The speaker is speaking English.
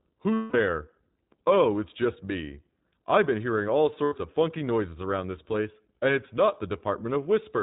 Who's there? Oh, it's just me. I've been hearing all sorts of funky noises around this place, and it's not the Department of Whispers.